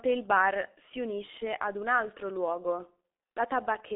il bar si unisce ad un altro luogo, la tabaccheria,